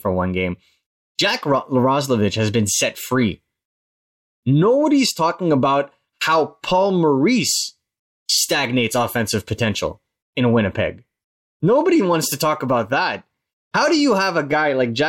for one game." Jack Ro- Roslovic has been set free. Nobody's talking about how Paul Maurice stagnates offensive potential in Winnipeg. Nobody wants to talk about that. How do you have a guy like Jack